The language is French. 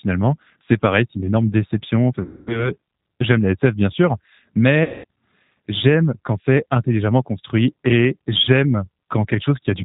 finalement. C'est pareil, c'est une énorme déception parce j'aime la SF bien sûr, mais j'aime quand c'est intelligemment construit et j'aime quand quelque chose qui a du